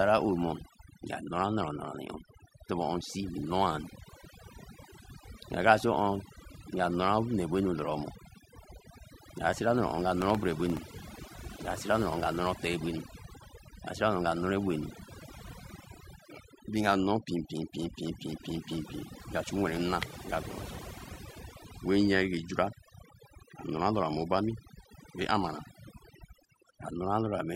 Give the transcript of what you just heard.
aowe momo, nga noora nare on, tabe on insee ami noor. nkara see on nga noora bini abonu amore, nga see ra abara-on nga noora bra bae nu, nga see ra anera-on nga noora otar abo nu, nga see anora-on nga noora ewo anu, binga noor pein pein pein pein pein, nga chu wen nna nga gwan osuun. wey nyen bra jurah, kra noora kra abo ami ra amar, kra noora bra